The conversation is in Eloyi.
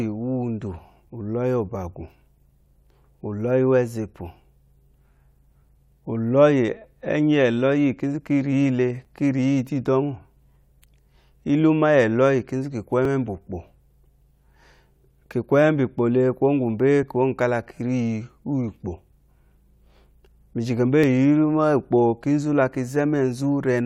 úwùndù, ùlɔ́yì ɔ̀bàgwù, ùlɔ́yì úwù ɛ́zù epò. Ùlɔ́yì, ɛ́nyí íyì ɛ̀lɔ́yì íyì kínzú kí rí yí le, kí rí yí íyidíidɔ́ mô. Ílúmà íyì ɛ̀lɔ́yì, kínzú kì kwu ɛ́mɛ́ úmbá ùkpò. Kì kwu ɛ́mɛ́ úmbá ùkpò le, kwuwó úŋgwù mbé, kwuwó ŋgwù kála ki rí ìyi íyì ùkpò. Mu ìzhìkèmbo íyì ìyírímà íyì ùkpò, kínzú la ki zɔ́ ɛ́mɛ́ɛ nzú rɛnu